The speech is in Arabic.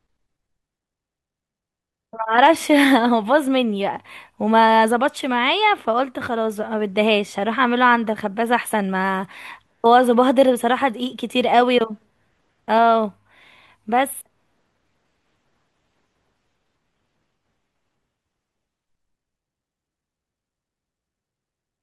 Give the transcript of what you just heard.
معرفش هو باظ مني بقى وما ظبطش معايا فقلت خلاص بقى ما بديهاش هروح اعمله عند الخبازه احسن ما هو بهدر بصراحه دقيق كتير قوي و... اه بس